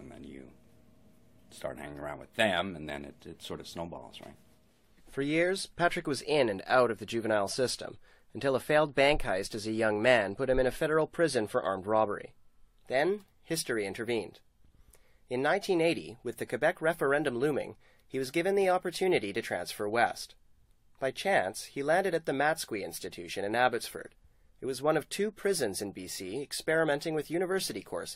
And then you start hanging around with them, and then it, it sort of snowballs, right? For years, Patrick was in and out of the juvenile system until a failed bank heist as a young man put him in a federal prison for armed robbery. Then, history intervened. In 1980, with the Quebec referendum looming, he was given the opportunity to transfer west. By chance, he landed at the Matsqui Institution in Abbotsford. It was one of two prisons in BC experimenting with university courses